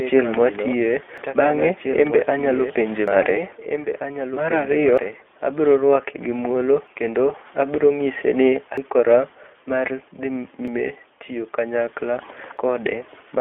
e kambino kata kano achiel mwatiye, bang'e embe anyalo penje mare. Mar ariyo, abro rwake gi muolo kendo abrong'ise ni aikora mar dhi nyime tiyo kanyakla kode